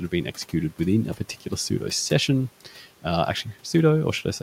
have been executed within a particular pseudo session. Uh, actually, pseudo, or should I say